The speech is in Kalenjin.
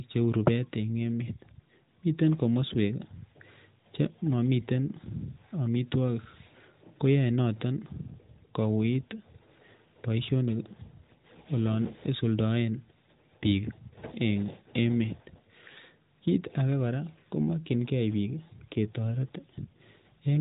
cheu rupet eng' emet. Miten komaswek che mamiten amitwogik koyae noton kouit poishonik olan isuldaen piik eng' emet. Kiit age kora ko makchingei piik ke taret